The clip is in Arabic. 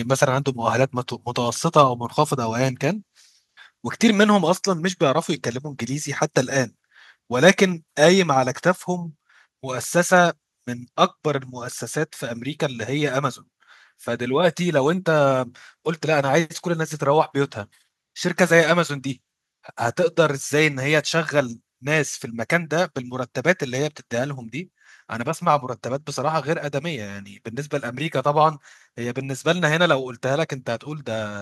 مثلا عنده مؤهلات مت- متوسطه او منخفضه او ايا كان وكتير منهم اصلا مش بيعرفوا يتكلموا انجليزي حتى الان ولكن قايم على كتافهم مؤسسه من اكبر المؤسسات في امريكا اللي هي امازون فدلوقتي لو انت قلت لا انا عايز كل الناس دي تروح بيوتها شركه زي امازون دي هتقدر ازاي ان هي تشغل ناس في المكان ده بالمرتبات اللي هي بتديها لهم دي انا بسمع مرتبات بصراحه غير ادميه يعني بالنسبه لامريكا طبعا هي بالنسبه لنا هنا لو قلتها لك انت هتقول ده